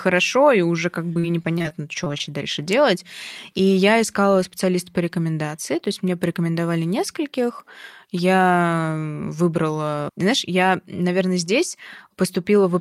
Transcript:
нехорошо, и уже как бы и непонятно, что вообще дальше делать. И я искала специалиста по рекомендации, то есть мне порекомендовали нескольких, я выбрала... Знаешь, я, наверное, здесь поступила